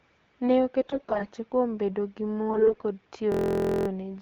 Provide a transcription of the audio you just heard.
Ne oketo pachne kuom bedo gi mwolo kod tiyo ne